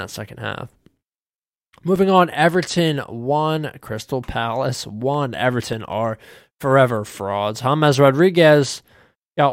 that second half. Moving on, Everton one, Crystal Palace one. Everton are forever frauds. James Rodriguez got